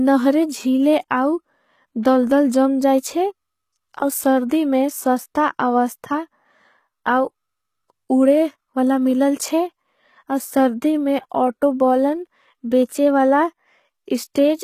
नहरे जहीले आउ दलडल जम जाई छे और। सर्दी में सस्ता आवस्ता आउ उड़े वला मिलल छे और सर्दी में। आउटो बॉलन बेचे वला स्टेज